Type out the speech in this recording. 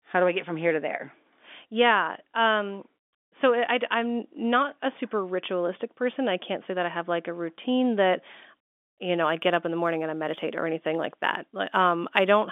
How do I get from here to there? Yeah. Um, so I, I'm not a super ritualistic person. I can't say that I have like a routine that you know, I get up in the morning and I meditate or anything like that. um, I don't